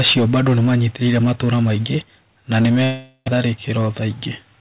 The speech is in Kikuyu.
acio bado manyitiriire matũra maingi na nimekaga tharĩkĩro thaa ingi.